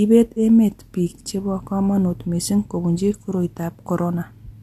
kiibet emet biik chebo kamanut mising kobunji koroitab korona